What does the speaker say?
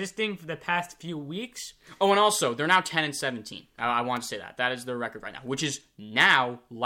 persisting for the past few weeks. Oh, and also they're now ten and seventeen. I, I want to say that that is their record right now, which is now